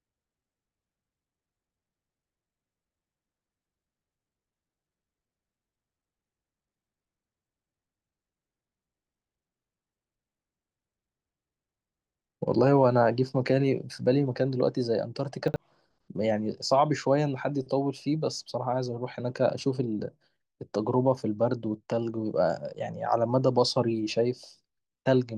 والله وأنا أجي في مكاني في بالي مكان دلوقتي زي أنتاركتيكا يعني صعب شوية إن حد يطول فيه بس بصراحة عايز أروح هناك أشوف ال- التجربة في البرد والتلج ويبقى يعني على مدى بصري شايف تلج